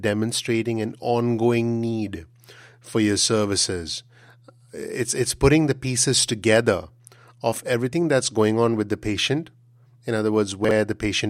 demonstrating an ongoing need for your services. It's, it's putting the pieces together of everything that's going on with the patient, in other words, where the patient